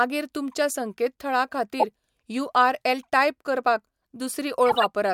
मागीर तुमच्या संकेतथळा खातीर यू.आर.एल टायप करपाक दुसरी ओळ वापरात.